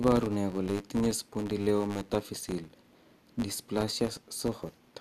Iporu ne kole itinye Spondyloepimetaphyseal dysplasia Shohat?